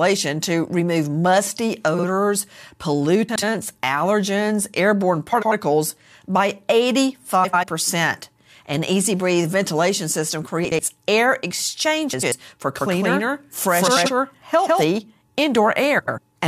ventilation to remove musty odors, pollutants, allergens, airborne particles by 85%. An Easy Breathe ventilation system creates air exchanges for cleaner, fresher, healthy, indoor air.